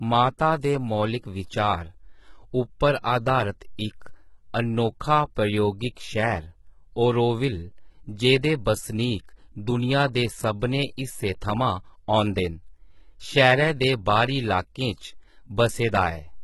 माता दे मौलिक विचार उप्पर आधारत इक अनोखा प्रयोगिक शैह्‌र ऑरोविल, जेह्दे बसनीक दुनिया दे सभनें हिस्सें थमां औंदे न, शैह्‌रै दे बाह्‌री इलाकें च बस्से दा ऐ।